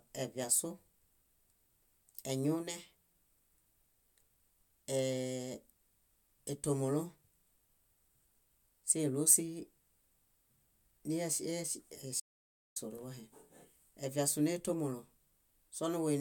eviasu, eee- étomolo. Siɭũũ síhi niyaŝe- yáŝeŋaon sóruwahem. Eviasu nétomolo